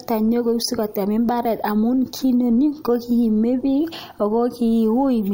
kotem imbaret koroi